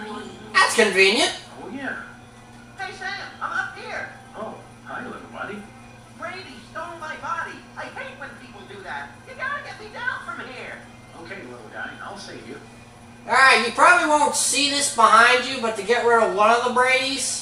dream. That's convenient. Oh, yeah. Hey, Sam, I'm up here. Oh, hi, little buddy. Brady stole my body. I hate when people do that. You gotta get me down from here. Okay, little guy, I'll save you. Alright, you probably won't see this behind you, but to get rid of one of the Brady's,